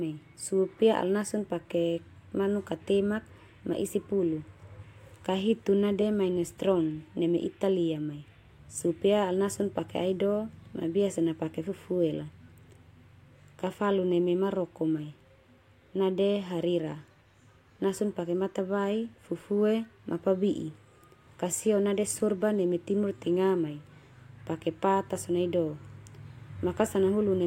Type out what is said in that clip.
mai. Sup ia al nasun pake manu katemak, ma isi pulu. Ka hitu, Minestrone neme Italia mai, sup ia al nasun pake aido, ma biasa na pake fufue la. Ka falu neme Maroko mai, nade harira. Nasun pake matabai, fufue, ma pa bi'i. Ka sio nade Shorba neme Timur tengah mai, pake pa tasona aido. Ma ka sanahulu